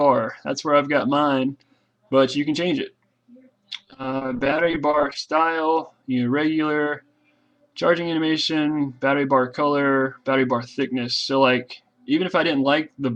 bar. That's where I've got mine, but you can change it. Uh, battery bar style, you know, regular, charging animation, battery bar color, battery bar thickness. So like, even if I didn't like the